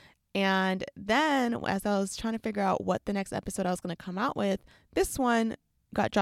And then, as I was trying to figure out what the next episode I was going to come out with, this one got